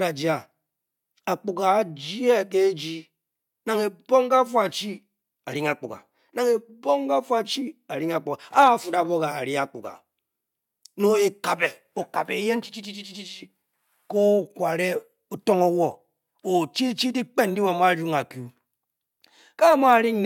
da fa akpuga a'jée kiiji nang ebong ke-a'fu a-chi avrnḡ akpuga. a'fut' abwo ke ari akpuga. nang o'ka'be-eyen ke-o kware o'tong wo-o-chi-chi dyikpen dyi a’ mu’ kumg áku kà a mù aring